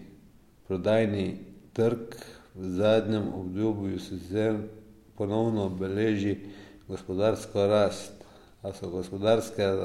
prodajni trg, v zadnjem obdobju sicer ponovno beleži gospodarsko rast, a so gospodarske